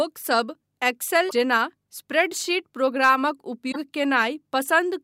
लोकसभ एक्सेल जेना स्प्रेडशीट प्रोग्रामक उपयोग कयनाय पसन्द